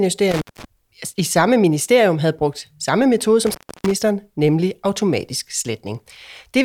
ministerium, i samme ministerium havde brugt samme metode som statsministeren, nemlig automatisk sletning. Det